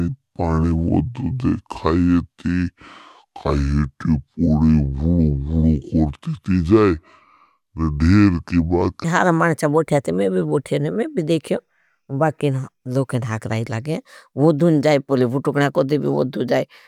पाणी बोंड रहे थी, खाये थी, काई हित्वी पोड़े, बुड़ू बुड़ू करती थी जाए, धेर की बाकिन, हारा मानचा बोठे थी। मैं भी बोठे बाकिन हागराई लागे, बुड़ून जाए पोले, भुटुकणा कदे भी बुद्धू जाए,